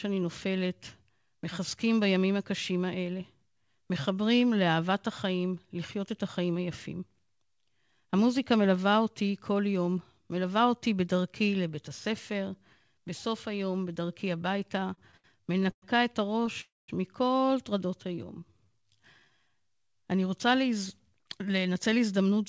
שאני נופלת, מחזקים בימים הקשים האלה, מחברים לאהבת החיים, לחיות את החיים היפים. המוזיקה מלווה אותי כל יום, מלווה אותי בדרכי לבית הספר, בסוף היום, בדרכי הביתה, מנקה את הראש מכל טרדות היום. אני רוצה להז... לנצל הזדמנות